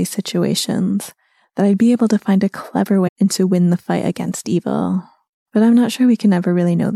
these situations, that I'd be able to find a clever way and to win the fight against evil. But I'm not sure we can ever really know